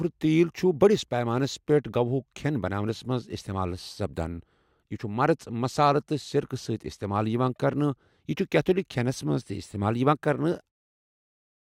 تیٖل چھُ بٔڑِس پیمانَس پٮ۪ٹھ گوا ہُک کھٮ۪ن بناونَس منٛز اِستعمال سپدان۔ یہ چھُ مرٕژ، مصالہٕ تہٕ سِرکَہ سۭتۍ اِستعمال یِوان کرنہٕ۔ یہ چھُ کیتھولِک کھینس منٛز تہ استعمال یوان کرنہٕ امہ سۭتۍ چھُ سِنِس